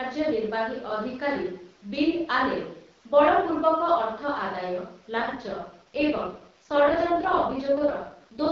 କାର୍ଯ୍ୟନିର୍ବାହୀ ଅଧିକାରୀ Bill Allen, ବଳପୂର୍ବକ ଅର୍ଥ ଆଦାୟ, ଲାଞ୍ଚ ଏବଂ ଷଡ଼ଯନ୍ତ୍ର ଅଭିଯୋଗର